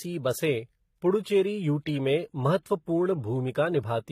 बसें पुडुचेरी यूटी में महत्वपूर्ण भूमिका निभाती